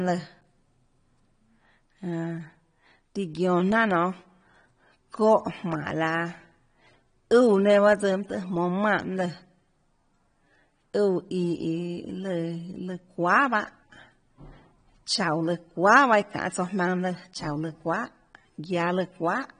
lùãjánã tiã guiónå jnanà nionê çóhã jmánhå laã úã nenã bahâ tsøã mønâ tøhê jmonå manè mønâ lùã úã iã iã iã lùã çuahà pahâ chaúå lùã çuahà pahâ iã çanê tsouã jmaønâ mønâ lùãchaúå lùã çuahàguiaå lùã